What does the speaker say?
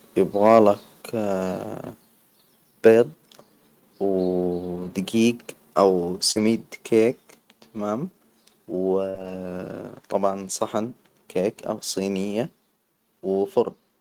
يبغى لك بيض، و دجيج أو سميد كيك تمام؟ و طبعا صحن كيك أو صينية و فرن،